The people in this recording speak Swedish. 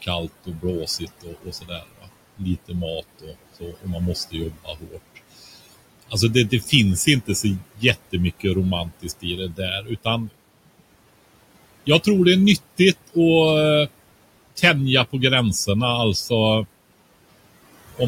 kallt och blåsigt och, och där. va. Lite mat och så. Och man måste jobba hårt. Alltså det, det finns inte så jättemycket romantiskt i det där. Utan jag tror det är nyttigt att eh, tänja på gränserna. Alltså, om